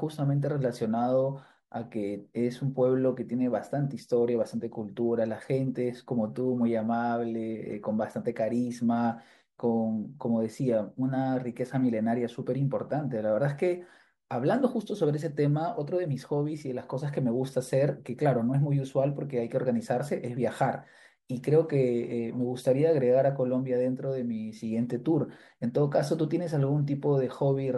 justamente relacionado a que es un pueblo que tiene bastante historia, bastante cultura, la gente es como tú, muy amable, eh, con bastante carisma, con, como decía, una riqueza milenaria súper importante. La verdad es que hablando justo sobre ese tema, otro de mis hobbies y de las cosas que me gusta hacer, que claro, no es muy usual porque hay que organizarse, es viajar. Y creo que eh, me gustaría agregar a Colombia dentro de mi siguiente tour. En todo caso, ¿tú tienes algún tipo de hobby